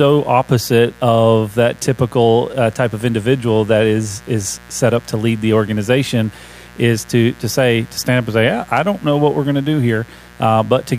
so opposite of that typical uh, type of individual that is, is set up to lead the organization is to, to say, to stand up and say, yeah, I don't know what we're going to do here, uh, but